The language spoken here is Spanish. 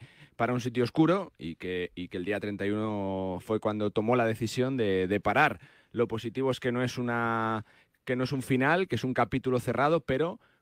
para un sitio oscuro y que, que el día 31 fue cuando tomó la decisión de, parar. Lo positivo es que no es una que no es un final, que es un capítulo cerrado, pero